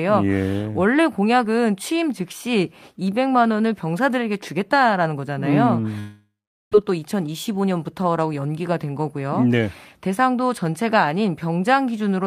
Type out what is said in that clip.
예. 원래 공약은 취임 즉시 200만 원을 병사들에게 주겠다라는 거잖아요. 음. 또 2025년부터라고 연기가 된 거고요. 네. 대상도 전체가 아닌 병장 기준으로